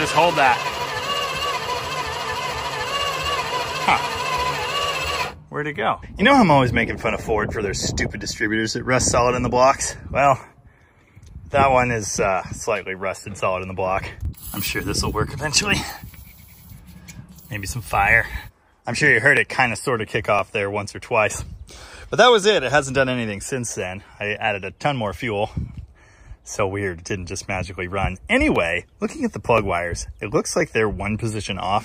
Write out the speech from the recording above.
just hold that. Huh. Where'd it go? You know I'm always making fun of Ford for their stupid distributors that rust solid in the blocks? Well, that one is uh, slightly rusted solid in the block. I'm sure this will work eventually. Maybe some fire. I'm sure you heard it kind of sort of kick off there once or twice. But that was it. It hasn't done anything since then. I added a ton more fuel, so weird, it didn't just magically run. Anyway, looking at the plug wires, it looks like they're one position off